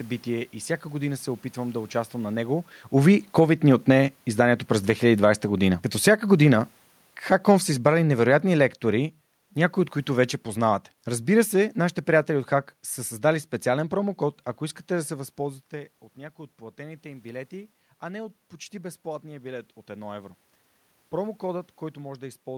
събитие и всяка година се опитвам да участвам на него. Ови, COVID ни отне изданието през 2020 година. Като всяка година, HackConf са избрали невероятни лектори, някои от които вече познавате. Разбира се, нашите приятели от Хак са създали специален промокод, ако искате да се възползвате от някои от платените им билети, а не от почти безплатния билет от 1 евро. Промокодът, който може да